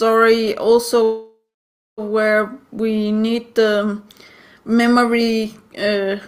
story also where we need the memory uh,